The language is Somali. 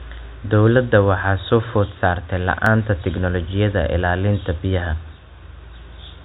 Dowladda waxaa soo food saartay la'aanta tignoolajiyada ilaalinta biyaha.